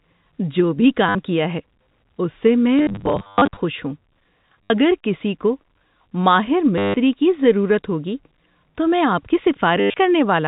جو بھی کام کیا ہے اس سے میں بہت خوش ہوں۔ اگر کسی کو ماہر مستری کی ضرورت ہوگی تو میں آپ کی سفارش کرنے والا